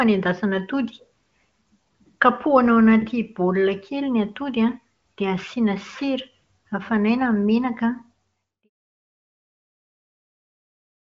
fanendasana atody. Kapohana ao anaty baolina kely ny atody an, dia asiana sira. Afanaina ny menaka an, dia rehefa mafana tsara dia arotsaka ilay atody.